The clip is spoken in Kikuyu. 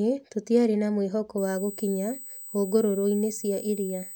tũtiarĩ na mwĩhoko wa gũkinya hũgũrũrũ-inĩ cia iria.